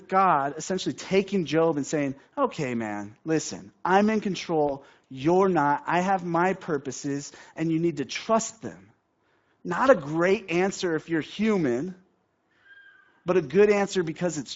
God essentially taking Job and saying, Okay, man, listen, I'm in control. You're not. I have my purposes, and you need to trust them. Not a great answer if you're human, but a good answer because it's